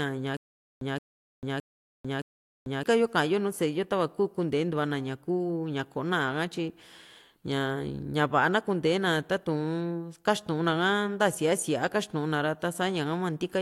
ntikayo ka´an yo nu sée yo tava ni kuu kunteentua na ña ku ña koo na´a tyi ña ña va´a na kuntena tatu´n kaxtuna ka nta síaa síaa kaxtun na ra sa´ña ka hua ntikayo